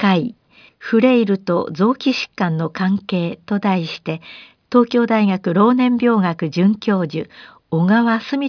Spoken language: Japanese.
回フレイルと臓器疾患の関係と題して東京大学老年病学准教授小川澄